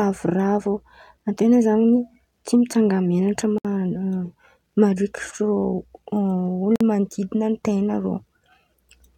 ravoravo aten̈a zan̈y tsy mitsanga-men̈atra marikitry irô olo manodidin̈a an-ten̈a irô,